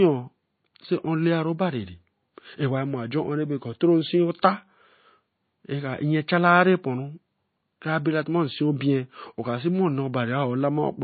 olaero baribl rabako toro sin otar nye chalari ponru tara bala tiwo owa sin obia. oka see on raka namaru